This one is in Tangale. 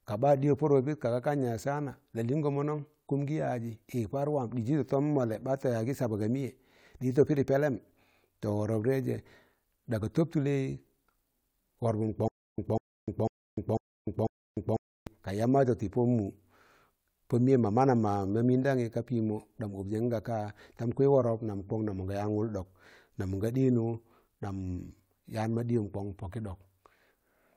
ka ba ɗịyọ pọ rọbịt kaga kan yaz saana, lalịịngọ mọnọn kụm gị yajị ịg par wam ɗigito tom mọllẹ barụtọ yaz sab ga mịyẹ ɗịdụtọ pịrị pẹlẹm tọ wọrọp daịzẹ ɗaga tọb tụlẹị wọrbụm kọngụm ka ya mazọ tị pọ muu, po mịyẹm mọ manam ma mịndayị ka pịmọ, ɗam ọbjẹn ngaka, ndam ka wẹ wọrọp nam kọng, nam mọ ga yaan wụl ɗọk, nan mọn ga ɗịnụ, nam yaan ma ɗịyọn kọn pọkị ɗọk.